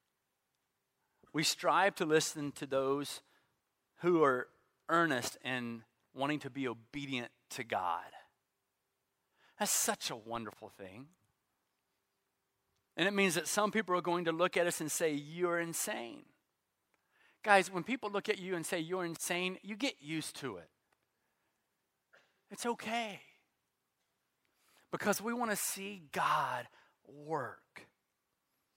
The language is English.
We strive to listen to those who are earnest in wanting to be obedient to God. That's such a wonderful thing. And it means that some people are going to look at us and say, You're insane. Guys, when people look at you and say, You're insane, you get used to it. It's okay. Because we want to see God work.